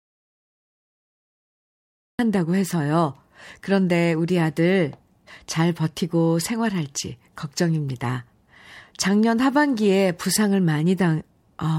한다고 해서요. 그런데 우리 아들 잘 버티고 생활할지 걱정입니다. 작년 하반기에 부상을 많이 당,